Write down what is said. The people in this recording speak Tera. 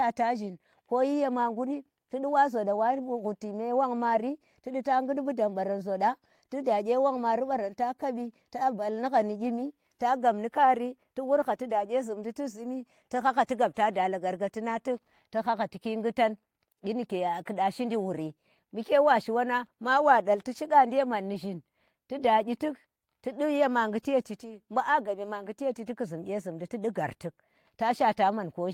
shwata zhin ko yiri yema ghuri, ti di wa zoda wa hguti me whang mari, tidi tida ghud bu dam ba ran zoda, tida gye whong maari baran ta kabi ta bal nugba ni gyimi ta gab ni kari warha ti da gye zhumdi ti zhimi ti hanga ti gab tuda lagarkati nang tik ti hanga tiki ghutan gyi nike ki da shiji wuri ke washi wanang bu maa wa dalt ti shi ghadi ye man ni nyin tida gyi tik tidi yema shili ye chiti bu a gab yema ghuti ye chiti ku zhum gye zhundi, tidu ghar tik ti da shwata man ko